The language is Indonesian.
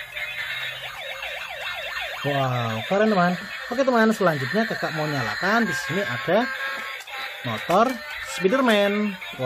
Wow, keren teman. Oke teman, selanjutnya kakak mau nyalakan. Di sini ada motor Spiderman.